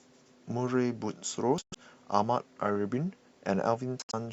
Murray Buttrose Ahmad Ibrahim and Alvin Tan